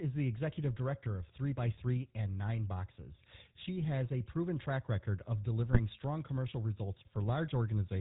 is the executive director of ThreeBy3 and 9Boxes. She has a proven track record of delivering strong commercial results for large organizations